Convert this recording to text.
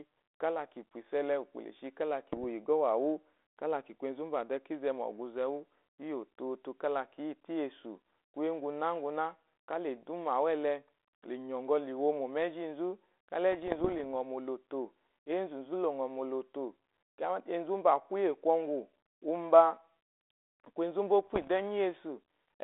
kala ki pwa isole kala ukpo leshi kala kiyi ugoh uwa will ki ku enzu mba de kala kize mu oyanze wu ototo kala ki yi tu iyensu kuye ngunanguna kala eduma uwu ele, lenogo le womo mu ejinzuele kala lenogo le womo mu ejinzu ele kala ejinzu li ngɔ moloto, enzuzu longɔ molonto kyama te ensu mba kuye kungu mba aku enzu umba upu idu enyi ensu